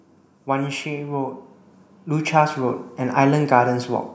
Wan Shih Road Leuchars Road and Island Gardens Walk